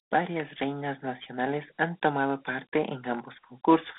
Varias reinas nacionales han tomado parte en ambos concursos.